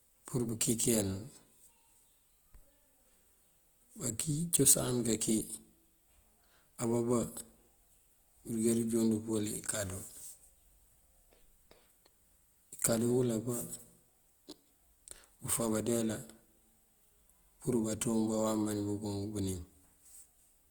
pur pënkëy këyanël. Bankëy bíkí cosan kankëy ababá buruká rënjundí pëwël inkado. Inkado uwëlabá bëfá bandeela pur banţoŋ buruka uwawaŋ bënim.